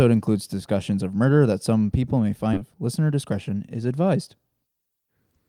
includes discussions of murder that some people may find Listener discretion is advised.